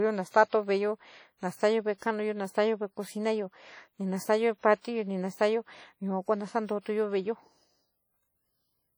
kuyo na staato veeyo, na staayo vele kanuyo, vele cocina yo, ni na staayo patíluyo nastayo santootuyo ve´eyo.